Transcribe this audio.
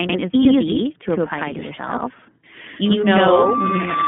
is easy to apply to yourself. You know when your